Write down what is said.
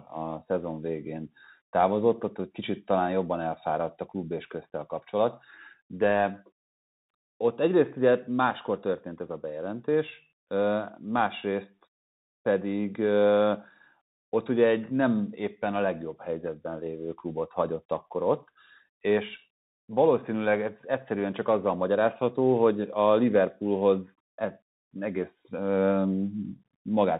a szezon végén távozott, ott egy kicsit talán jobban elfáradt a klub és közte a kapcsolat, de ott egyrészt ugye máskor történt ez a bejelentés, másrészt pedig ott ugye egy nem éppen a legjobb helyzetben lévő klubot hagyott akkor ott, és valószínűleg ez egyszerűen csak azzal magyarázható, hogy a Liverpoolhoz e- egész magától